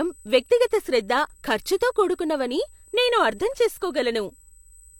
వ్యక్తిగత శ్రద్ధ, ఖర్చుతో కూడుకున్నవని నేను అర్థం చేసుకోగలను.